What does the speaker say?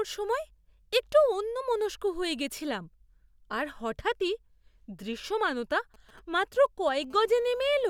সময় একটু অন্যমনস্ক হয়ে গেছিলাম আর হঠাৎই দৃশ্যমানতা মাত্র কয়েক গজে নেমে এল।